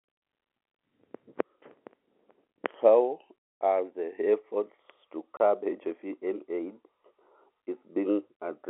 Ama, nyuat naiborieki enkitasuroto emoyian ebitia